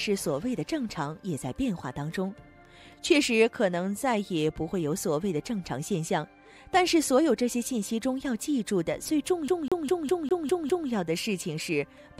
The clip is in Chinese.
是所谓的正常，也在变化当中。确实，可能再也不会有所谓的正常现象。但是，所有这些信息中，要记住的最重要的事情是